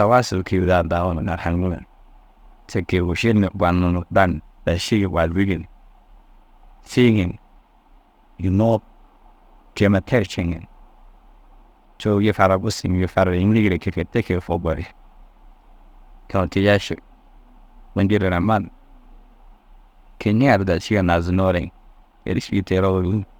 ti kee woše na banir ni daa ši yi bazigi ni fiiŋi ni yînnoo ke- i huma teri ceŋi ni. Coo gii fara ru busugi ni gii fara ru yîndire te kee te kee koo boru. Te na kiyai ši bini jirer aman ke- i ñiŋa ru daa sîgi yenim naazinnore êriši